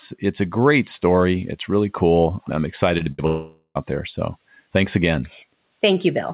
It's a great story. It's really cool. I'm excited to be able out there. So thanks again. Thank you, Bill.